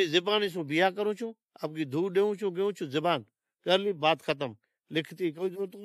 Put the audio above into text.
زبان نیس بیا کرون چھوں، آپلی دھوا ڈہون چھون گون چھوں ۔ائیں پہلی وات ختم لکھت جی کوئی وات